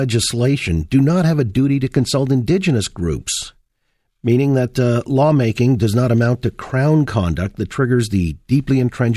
legislation do not have a duty to consult Indigenous groups meaning that uh, lawmaking does not amount to crown conduct that triggers the deeply entrenched